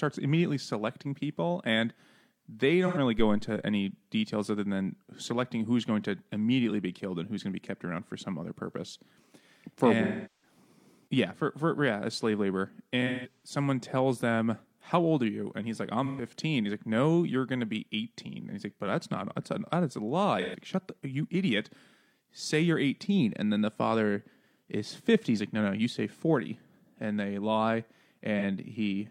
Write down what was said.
starts immediately selecting people and they don't really go into any details other than selecting who's going to immediately be killed and who's going to be kept around for some other purpose for and yeah for, for yeah slave labor and someone tells them how old are you and he's like i'm 15 he's like no you're going to be 18 and he's like but that's not that's a, that's a lie like shut the you idiot say you're 18 and then the father is 50 he's like no no you say 40 and they lie, and he